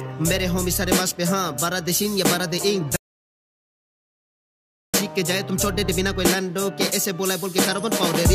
मेरे होमी सारे मास पे हाँ बारा देशीन या बारा दे इंग सीख के जाए तुम छोटे डे बिना कोई लंडो के ऐसे बोला बोल के करो बन पाओ रियल